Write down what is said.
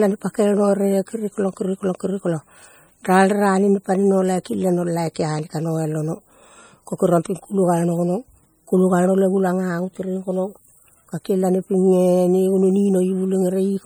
pakel no pakel no ere kere kolang, kere kolang, kere kolang. Ralre rane pane no laiki leno el laik lane kane noial ono. Ko keriong ping kulo galno gonong. Kulo galno le gulang ngango tereng gonong. Kakelane pinge ne gunoni ibuleng ere i